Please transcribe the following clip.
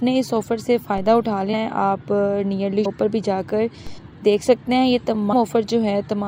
आपने इस ऑफ़र से फ़ायदा उठा लेना है आप नियरली शॉप पर भी जाकर देख सकते हैं ये तमाम ऑफ़र जो है तमाम